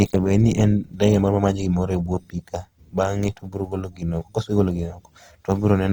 nyaka bed ni en ndege ma manyo gimoro e bwo pi ka. Bang'e to obiro golo gino oko kosegolo to wabiro neno